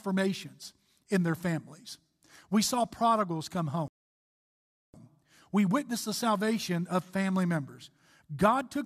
transformations in their families. We saw prodigals come home. We witnessed the salvation of family members. God took